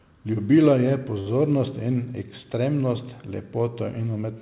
Ljubila je pozornost in ekstremnost, lepoto in